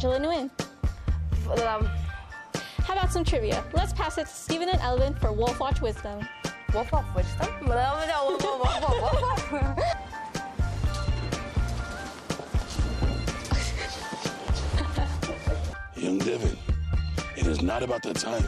Nguyen. Um, How about some trivia? Let's pass it to Stephen and Elvin for Wolf Watch Wisdom. Wolf Watch Wisdom? Young Devin, it is not about the times,